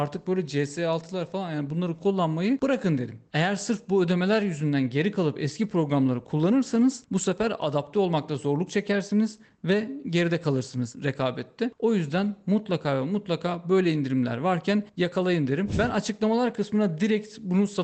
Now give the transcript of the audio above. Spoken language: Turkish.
Artık böyle CS6'lar falan yani bunları kullanmayı bırakın derim. Eğer sırf bu ödemeler yüzünden geri kalıp eski programları kullanırsanız bu sefer adapte olmakta zorluk çekersiniz ve geride kalırsınız rekabette. O yüzden mutlaka ve mutlaka böyle indirimler varken yakalayın derim. Ben açıklamalar kısmına direkt bunun satın